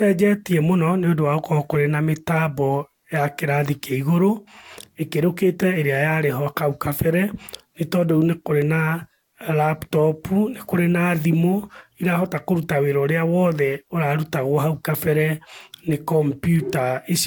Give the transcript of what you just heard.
Nĩũcenjetie mũno nĩũndũ wa gũkorũo kũrĩ na mĩtambo ya kĩrathi kĩa igũrũ, ĩkĩrũkĩte ĩrĩa yarĩ ho kau kabere, nĩtondũ rĩu nĩ kũrĩ na, laptop u, nĩ kũrĩ na thimũ, irahota kũruta wĩra ũrĩa wothe ũrarutagwo hau kabere nĩ kombiuta ici